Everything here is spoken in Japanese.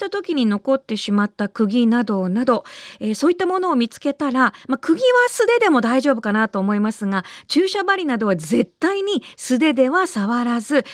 た時に残ってしまった釘などなど、えー、そういったものを見つけたら、まあ、釘は素手でも大丈夫かなと思いますが注射針などは絶対に素手では触らず